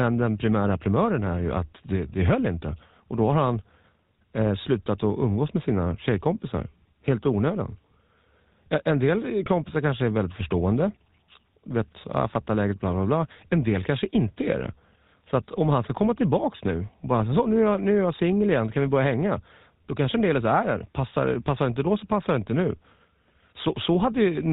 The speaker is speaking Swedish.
men den primära primören här är ju att det, det höll inte. Och då har han eh, slutat att umgås med sina tjejkompisar. Helt onödan. Eh, en del kompisar kanske är väldigt förstående. Vet, jag fattar läget, bla bla bla. En del kanske inte är det. Så att om han ska komma tillbaks nu och bara så, nu är jag, jag singel igen, kan vi börja hänga? Då kanske en del är såhär, passar, passar inte då så passar det inte nu. Så, så hade